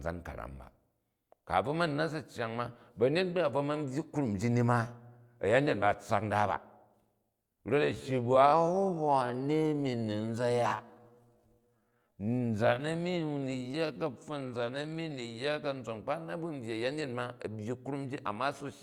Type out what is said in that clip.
konzan ka̱ran ba. Ku a bin ma̱ mat si cyang ma ba̱nyet ba a̱ bvo ma̱ byyi krum ji ni ma, a̱yanyet ma a̱ tssak nda ba, rot a̱ shyi bu a hihwa, ni aini n mi ni za̱ ya, a̱nzan a̱ni n ni yya kapfun, a̱nzan a̱nii n ni yya ka̱ntson, nkpa na bu n byyi a̱yayet ma, a̱ byyi krum ji, amma a si